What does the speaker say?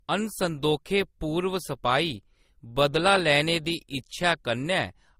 अनसंदोखे पूर्व सपाही बदला लैने दी इच्छेआ कन्नै